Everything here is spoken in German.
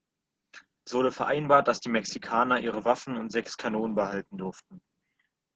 Es wurde vereinbart, dass die Mexikaner ihre Waffen und sechs Kanonen behalten durften.